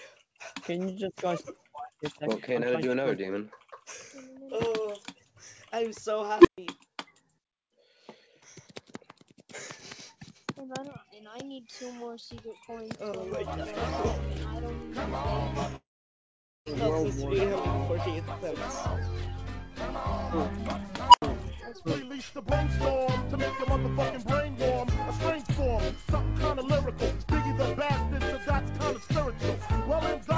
Can you just guys? okay, now to do another demon oh, I'm so happy. And I, don't, and I need two more secret coins. Oh my god. I don't Come on, fucking Well, that's the 348th Release the brainstorm to make your motherfucking brain warm. A strange form, something kinda lyrical.